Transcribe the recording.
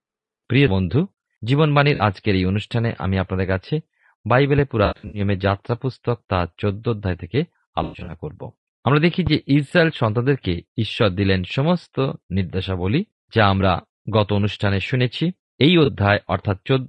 প্রিয় বন্ধু জীবনবাণীর আজকের এই অনুষ্ঠানে আমি আপনাদের কাছে বাইবেলে পুরাতন নিয়মে যাত্রা পুস্তক তার চোদ্দ অধ্যায় থেকে আলোচনা করব আমরা দেখি যে ইসরায়েল সন্তানদেরকে ঈশ্বর দিলেন সমস্ত নির্দেশাবলী যা আমরা গত অনুষ্ঠানে শুনেছি এই অধ্যায় অর্থাৎ চোদ্দ